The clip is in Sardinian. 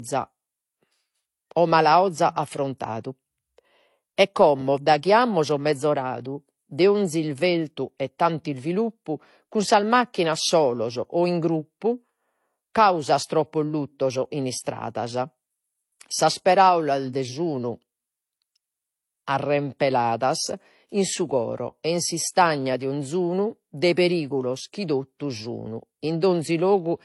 mala 'oza affrontadu. E como daghi amus mezoradu de 'onzi isveltu e tantu isviluppu. Cun sas macchinas solos o in gruppu causas troppos luttos, in istradas. Sas paraulas de sun arrempelladas in su coro e in de 'onzunu de perigulos chi totu sun, in donzi logu